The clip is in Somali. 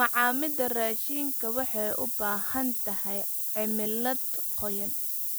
Macaamida raashinka waxay u baahan tahay cimilada qoyan.